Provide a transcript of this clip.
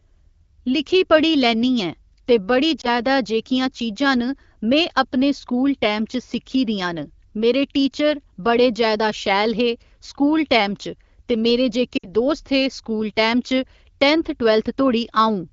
लिखी पढ़ी लैन्नी ऐं ते बड़ी जैदा जेह्कियां चीजां न में अपने स्कूल टाईम च सिक्खी दियां न मेरे टीचर बड़े जैदा शैल हे स्कूल टाईम च ते मेरे जेह्‌के दोस्त हे स्कूल टाईम च टैन्थ टवैल्थ धोड़ी अ'ऊं